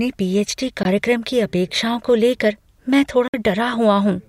PhD. कार्यक्रम की अपेक्षाओं को ले कर मैं थोड़ा डरा हुआ हूँ।